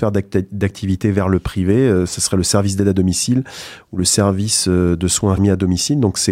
d'activité vers le privé. Euh, ce serait le service d'aide à domicile ou le service euh, de soins infirmiers à domicile. Donc c'est